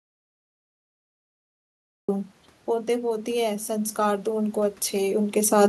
करूँ पोते पोती है संस्कार दूँ उनको अच्छे उनके साथ